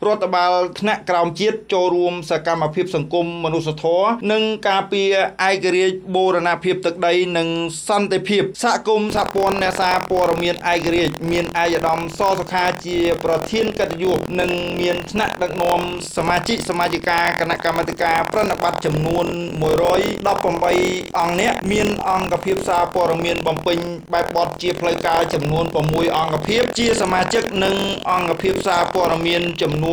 រដ្ឋបាលថ្នាក់ក្រោមជាតិចូលរួមសកម្មភាពសង្គមមនុស្សធម៌និងការពារឯករាជ្យបូរណភាពទឹកដីនិងសសន្តិភាពសហគមន៍សហព័ន្ធអ្នកសារព័ត៌មានឯករាជ្យមានឯកឧត្តមសសុខាជា ប្រធានកិត្តិយសនិងមានថ្នាក់ដឹកនាំសមាជិកសមាជិកាគណៈកម្មាធិការ ប្រណិប័តចំនួន118អង្គនេះមាន អង្គភាពសារព័ត៌មានបំពេញបែបបទជា ផ្លូវការចំនួន6អង្គភាពជាសមាជិកនិងអង្គភាពសារព័ត៌មានចំនួ